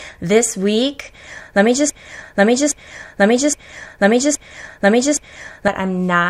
this week. Let me just that I'm not